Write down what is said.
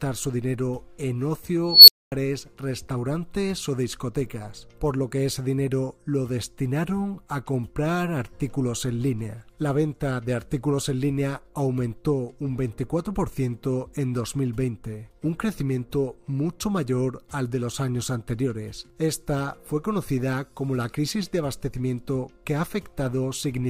su dinero en ocio, bares, restaurantes o discotecas, por lo que ese dinero lo destinaron a comprar artículos en línea. La venta de artículos en línea aumentó un 24% en 2020, un crecimiento mucho mayor al de los años anteriores. Esta fue conocida como la crisis de abastecimiento que ha afectado